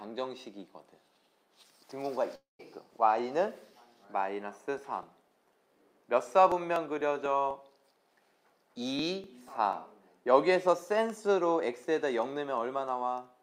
방정식이거든 등호가 있게끔 y는 마이너스 3. 몇 사분면 그려져? 2, 4. 여기에서 센스로 x에다 0 넣으면 얼마 나와?